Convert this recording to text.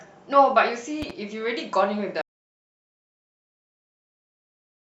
no but you see if you really gone into